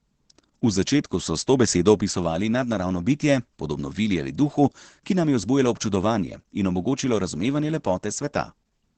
V začetku so s to besedo opisovali nadnaravno bitje, podobno vili ali duhu, ki nam je vzbujalo občudovanje in omogočilo razumevanje lepote sveta.